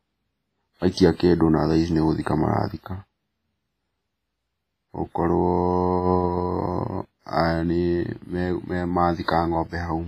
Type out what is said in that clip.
maikia kĩndũ na thaa ici nĩgũthika marathika. Ũkorwo aya nĩ mathika ng'ombe hau.